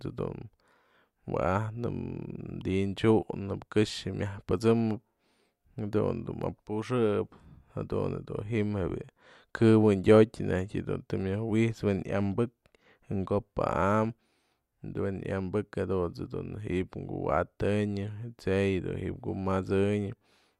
jedun wa'ajnëp, mti'inx ju'unë, këxë myaj pësëmëp, jadun dun apuxëp, jadun du ji'im je këwëndyo'otë najtyë të myojwi'ijt'snë wen ya'anbëk jënko'op pa'am, wen ya'anbëk jadunt's jedun ji'ib kuwa'atenyëb, tse'ey du ji'ib mkumasënyëp